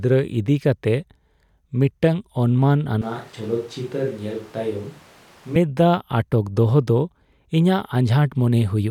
ᱜᱤᱫᱽᱨᱟᱹ ᱤᱫᱤ ᱠᱟᱛᱮ ᱢᱤᱫᱴᱟᱝ ᱚᱱᱢᱟᱱ ᱟᱱᱟᱜ ᱪᱚᱞᱚᱛ ᱪᱤᱛᱟᱹᱨ ᱧᱮᱞ ᱛᱟᱭᱚᱢ ᱢᱮᱫ ᱫᱟᱜ ᱟᱴᱚᱠ ᱫᱚᱦᱚ ᱫᱚ ᱤᱧᱟᱹᱜ ᱟᱡᱷᱟᱴ ᱢᱚᱱᱮ ᱦᱩᱭᱩᱜ